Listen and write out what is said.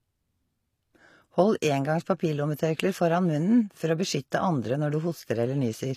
Hold engangs papirlommetørklær foran munnen for å beskytte andre når du hoster eller nyser.